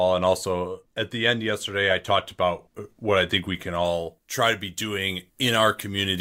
and also at the end yesterday i talked about what i think we can all try to be doing in our